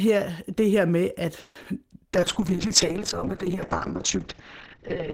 her, det her med, at der skulle virkelig tales om, at det her barn var tygt. Øh,